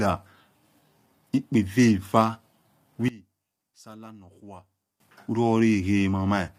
ekpe evova we sallan nokua hololekhomahmah